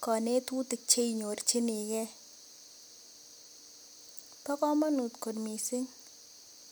konetutik cheinyorchinigei kobo komonut kot mising